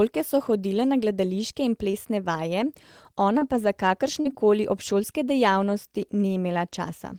so hodile na gledališke in plesne vaje, ona pa za kakršne koli obšolske dejavnosti ni imela časa.